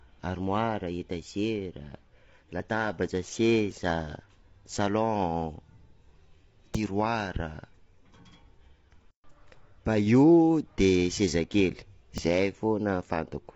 armoir, etazera, latabatra, seza, salon, tiroara, bahut de seza kely, zay foana fantako.